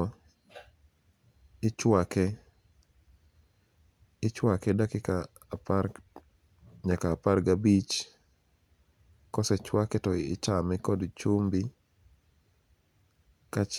ichuake ichuake dakika apar nyaka apar gabich. Kosechuake to ichame kod chumbi kaachiel